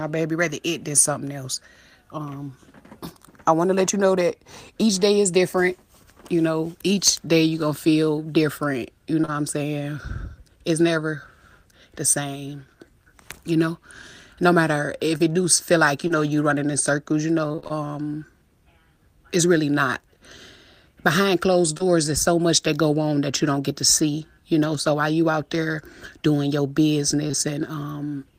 my baby. Rather it than something else. Um, I want to let you know that each day is different. You know, each day you're going to feel different. You know what I'm saying? It's never the same. You know? No matter if it do feel like, you know, you running in circles, you know, um, it's really not. Behind closed doors, there's so much that go on that you don't get to see, you know. So while you out there doing your business and um,